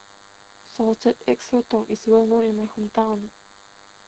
Salted Egg Sotong is well known in my hometown